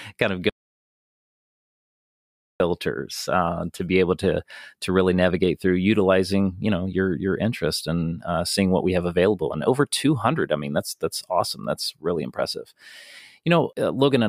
kind of go filters uh, to be able to to really navigate through utilizing you know your your interest and uh, seeing what we have available and over 200 i mean that's that's awesome that's really impressive you know, uh, Logan and